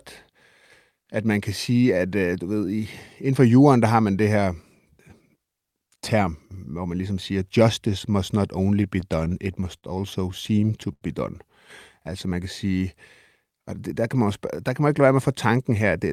godt, at man kan sige, at øh, du ved, i, inden for juren, der har man det her term, hvor man ligesom siger, justice must not only be done, it must also seem to be done. Altså man kan sige, og det, der, kan man også, der kan man ikke lade være med at få tanken her. Det,